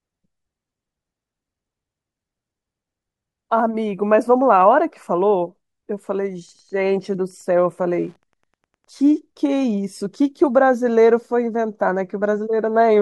amigo, mas vamos lá, a hora que falou, eu falei, gente do céu, eu falei, que que é isso? Que que o brasileiro foi inventar, né? Que o brasileiro, né,